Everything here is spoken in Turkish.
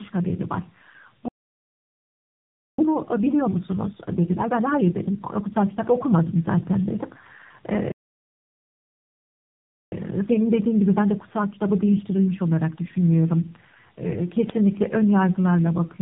haberi var. Bunu e, biliyor musunuz dediler. Ben de hayır dedim. O- Kutsal kitap okumadım zaten dedim. Ee, senin dediğin gibi ben de kutsal kitabı değiştirilmiş olarak düşünüyorum. Ee, kesinlikle ön yargılarla bakıyorum.